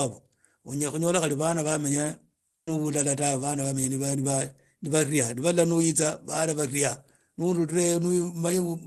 wabo unyala khunyola khari bana bamenya no bulala tabe bana bamenya ni ba ni ba ni barhia nibala ni witsa bana barhulia no rhule bandu